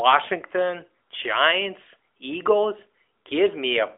Washington, Giants, Eagles, give me a